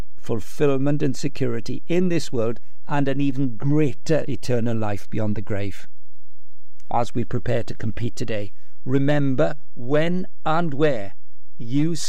fulfillment, and security in this world and an even greater eternal life beyond the grave. As we prepare to compete today, remember when and where you